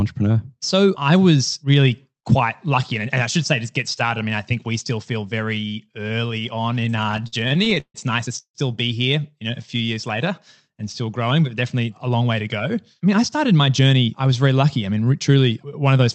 entrepreneur. So, I was really quite lucky. And, I should say, just get started. I mean, I think we still feel very early on in our journey. It's nice to still be here, you know, a few years later and still growing, but definitely a long way to go. I mean, I started my journey. I was very lucky. I mean, truly one of those